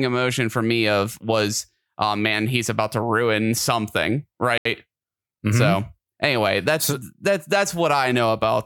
emotion for me of was oh man he's about to ruin something right mm-hmm. so anyway that's that's that's what i know about